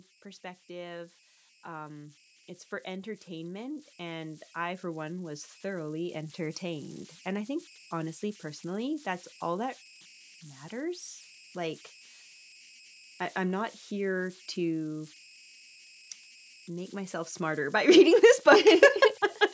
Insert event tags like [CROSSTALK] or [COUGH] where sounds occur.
perspective. Um, it's for entertainment, and I, for one, was thoroughly entertained. And I think, honestly, personally, that's all that matters. Like, I, am not here to make myself smarter by [LAUGHS] reading this book. [LAUGHS]